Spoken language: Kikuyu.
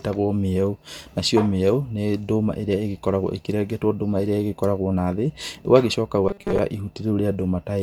ĩgĩtagwo mĩeũ, nayo mĩeũ, nĩ ndũma ĩrĩa ĩgĩkoragwo ĩkĩrengetwo ndũma ĩrĩa ĩkoragwo na thĩ, ũgagĩcoka ũgakioya ihũti rĩu rĩa ndũma ta